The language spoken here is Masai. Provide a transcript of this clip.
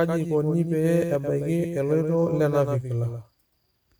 kaji ikoni pee ebaki eloito le navicular?